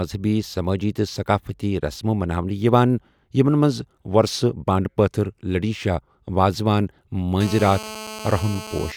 مذہبی سمٲجی تہٕ صقافتی رسمہٕ مناونہٕ یِوان یِمن منٛز وۄرسہٕ بانٛڈٕ پٲتھٕر لٔڈی شاہ واز وان مٲنٛزۍ راتھ رُہن پوش